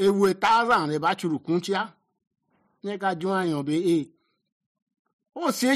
ē-wothans and re ba chu ru ku nchia. re ka j̄u wa yo be er. o si e